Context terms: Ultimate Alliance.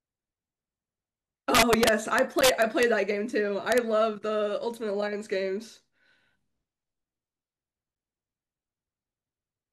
Oh yes, I play I play that game too. I love the Ultimate Alliance games.